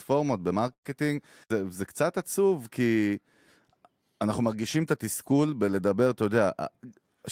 פלטפורמות במרקטינג. זה, זה קצת עצוב, כי... אנחנו מרגישים את התסכול בלדבר, אתה יודע,